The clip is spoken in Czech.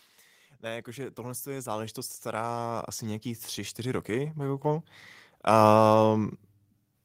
ne, jakože tohle je záležitost stará asi nějaký 3-4 roky, um,